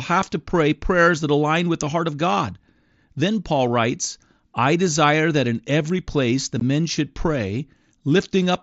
have to pray prayers that align with the heart of God. Then Paul writes, I desire that in every place the men should pray, lifting up